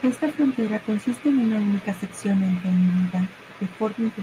Esta frontera consiste en una única sección entendida de forma